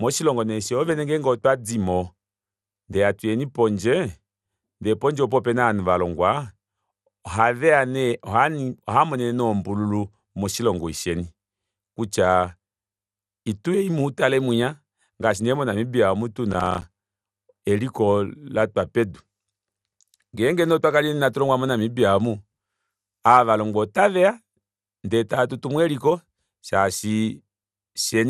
moshilongo nee shoovene ngenge otwadimo ndee hatuyeni pondje ndee pondje opo opena ovanhu valongwa ohaveya nee ohaamonene nee ombululu moshilongo eshi sheni kutya ituyemo utale munya ngaashi nee monamibia omu muna eliko latwa pedu ngenge nee otwakaleni inatulongwa monamibia aamu ava valongwa otaveya ndee taatutumo eliko shaashi fyeni